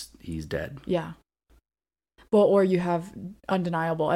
he's dead. Yeah. Well, or you have undeniable